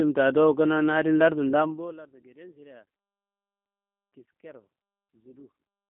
ilimtaa dowo kinaa adin lartudan bo lartungeden sirea, kiskero zudu